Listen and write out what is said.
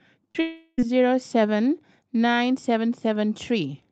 three zero seven nine seven seven three